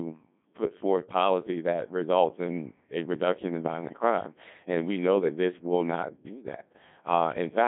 put forth policy that results in a reduction in violent crime. And we know that this will not do that. Uh, in fact,